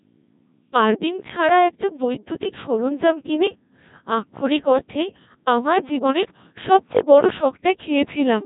Earthing ছাড়া একটা বৈদ্যুতিক সরঞ্জাম কিনে আক্ষরিক অর্থেই আমার জীবনের সবথেকে বড় শকটা খেয়েছিলাম।